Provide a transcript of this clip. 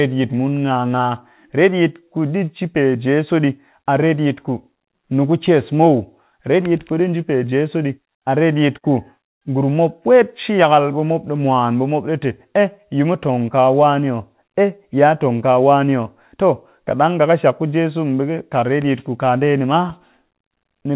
retyit mun ngaa ngaa. Retyit ku ɗi nji pe jeso ɗii a retyit ku ni ku kyes muw, retyit ku ɗi nji pe jeso ɗii a retyit ku ngurum mop wet shi yakal ɓe mop ɗi mwan ɓe mop ɗi tɨ eh mu tongka wa ne oh! Eh ya tong ka wani oh! Toh kat dang nga ƙɨshak ku jeso ni ɓi ƙɨ kat retyit kuka ndeen ma? Ni